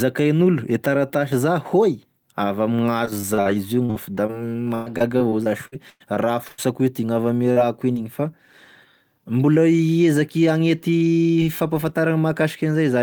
zakain'olo, e taratasy izà hoy avy amign'hazo za izy io na fo da mahagaga avao izasy oe raha fosy akô ty gny avy ame raha akô n'igny fa mbola hiezaky hagnety fampafantara mahakasiky an'izay